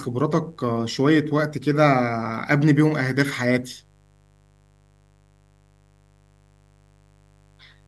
خبراتك آه، شوية وقت كده ابني بيهم اهداف حياتي